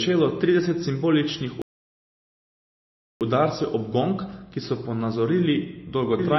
začelo trideset simboličnih udarcev ob gong, ki so ponazorili dolgotrajnost in krivičnost